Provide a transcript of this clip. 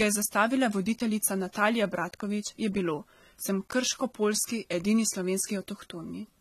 ga je zastavila voditeljica Natalija Bratkovič, je bilo: "Sem krškopoljski, edini slovenski avtohtoni.